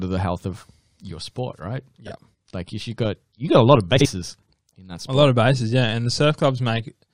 to the health of your sport, right? Yeah. Like you got you got a lot of bases in that sport. A lot of bases, yeah. And the surf clubs make you